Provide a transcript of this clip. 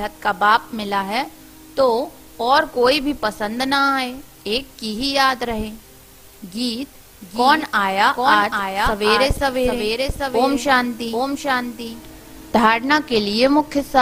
का बाप मिला है तो और कोई भी पसंद ना आए एक की ही याद रहे गीत कौन आया आज सवेरे सवेरे ओम शांति धारणा के लिए मुख्य सार